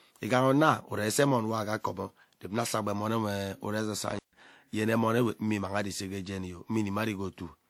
ighaha ono uree asa emon we aghaa como inep nna angha saa gba emonewe, uregbe esasa yene mme immang ari isei ghe Jeniyo imini ari ghee otuo